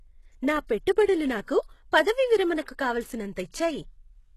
నా పెట్టుబడులు నాకు పదవీ విరమణకు కావలసినంత ఇచ్చాయి.